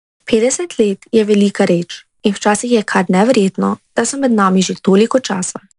Petdeset let je velika reč, in včasih je kar neverjetno, da so med nami že toliko časa.